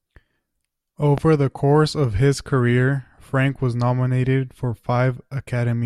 Over the course of his career, Frank was nominated for five Academy